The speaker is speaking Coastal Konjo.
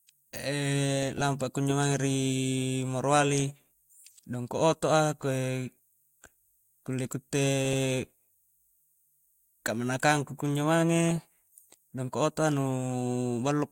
lampa a kunjo mange rii morowali dongko oto'a, kulle ku itte kamanakang ku kunjo mange dongko oto a nu ballo